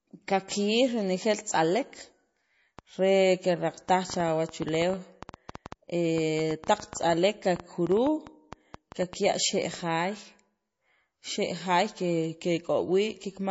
qaqjiyij renejeel tz'alek re keraqtaj cha wachuleew, he taq tz'alek kakjuruj qaqya'a' xe' jaay, xe' jaay kek'ob' wii' kikmalan,